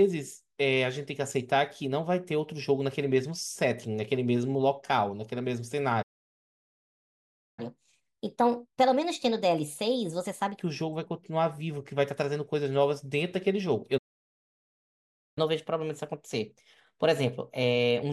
vezes é, a gente tem que aceitar que não vai ter outro jogo naquele mesmo setting, naquele mesmo local, naquele mesmo cenário. Então, pelo menos tendo DL6, você sabe que o jogo vai continuar vivo, que vai estar trazendo coisas novas dentro daquele jogo. Eu não vejo problema disso acontecer. Por exemplo, é um